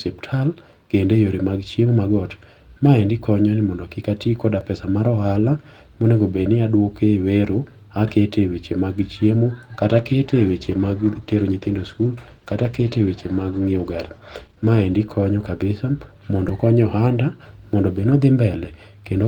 osiptal kendo eyore mag chiemo mag ot. Maendi konyo ni mondo kik ati koda pesa mar ohala monego bedni aduoko ewero aketo eweche mag chiemo kata aketeweche mag tero nyithindo skul kata aketo eweche mag ng'iewo gare. Maendi konyo kabisa mondo konyo ohanda mondo bed nodhi mbele kendo